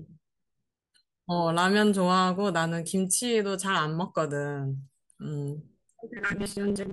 어, 라면 좋아하고 나는 김치도 잘 안 먹거든. 음, 선택하기 쉬운